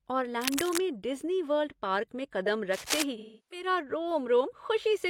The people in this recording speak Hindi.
ऑरलैंडो में डिज्नी वर्ल्ड पार्क में कदम रखते ही मेरा रोम रोम खुशी से